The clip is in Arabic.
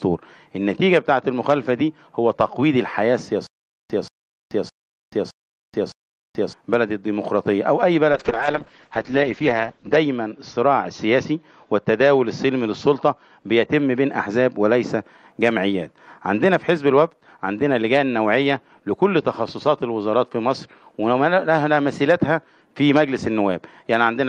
النتيجة بتاعت المخالفة دي هو تقويض الحياة السياسية بلد الديمقراطية أو أي بلد في العالم هتلاقي فيها دايما الصراع السياسي والتداول السلمي للسلطة بيتم بين أحزاب وليس جمعيات عندنا في حزب الوفد عندنا لجان نوعية لكل تخصصات الوزارات في مصر ولها مثيلتها في مجلس النواب يعني عندنا